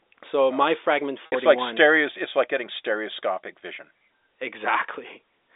So my fragment 41. It's like stereo. It's like getting stereoscopic vision. Exactly.